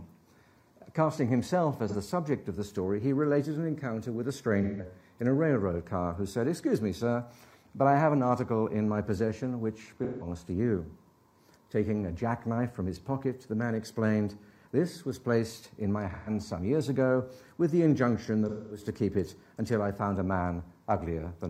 casting himself as the subject of the story, he related an encounter with a stranger in a railroad car who said, Excuse me, sir, but I have an article in my possession which belongs to you. Taking a jackknife from his pocket, the man explained, This was placed in my hand some years ago with the injunction that to keep it until I found a man uglier than